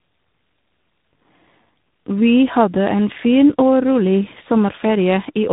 Vi hadde en fin og rolig sommerferie i